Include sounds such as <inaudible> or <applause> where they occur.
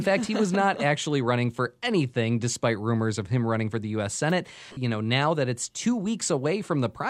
fact, he was not <laughs> actually running for anything, despite rumors of him running for the U.S. Senate. You know, now that it's two weeks away from the